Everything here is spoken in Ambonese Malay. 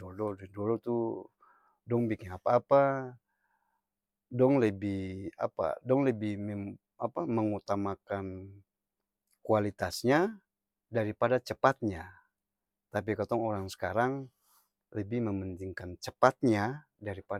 dolo-dolo, dolo-dolo tu, dong biking apa-apa, dong lebih mengutamakan kualitasnya, daripada cepatnya, tapi katong orang s'karang lebih mementingkan cepatnya, dari pada